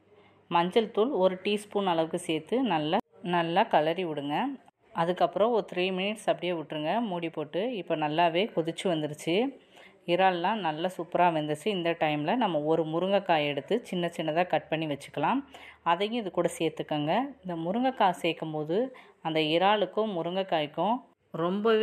மஞ்சள் தூள் ஒரு டீஸ்பூன் அளவுக்கு சேர்த்து நல்லா நல்லா கலரி விடுங்க அதுக்கப்புறம் ஒரு த்ரீ மினிட்ஸ் அப்படியே விட்டுருங்க மூடி போட்டு இப்போ நல்லாவே கொதிச்சு வந்துருச்சு இறால்லாம் நல்லா சூப்பராக வெந்துச்சு இந்த டைமில் நம்ம ஒரு முருங்கைக்காய் எடுத்து சின்ன சின்னதாக கட் பண்ணி வச்சுக்கலாம் அதையும் இது கூட சேர்த்துக்கோங்க இந்த முருங்கைக்காய் சேர்க்கும் போது அந்த இறாலுக்கும் முருங்கைக்காய்க்கும் ரொம்பவே